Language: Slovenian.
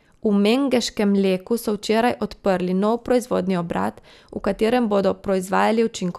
V mengeškem Leku so včeraj odprli nov proizvodni obrat, v katerem bodo proizvajali